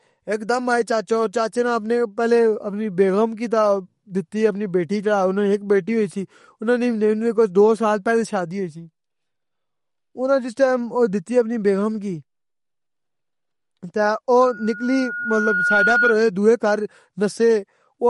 ہیک دم آے چاچا ہور، چچا ہور جیڑے پہلے سے اپنی بیگم کی دا دیتی ای، اننا نی ایک بیٹی ہوئی سی۔ اننا نی اے کوئی دو سال پہلے شادی ہوئی سی۔ اننا جس ٹائم او دیتی اپنی بیگم کی، تے او نکلی مطلب سائیڈ اوپر دوئے کھر دسسے۔ او